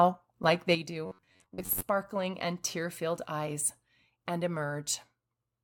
like they do, with sparkling and tear filled eyes, and emerge.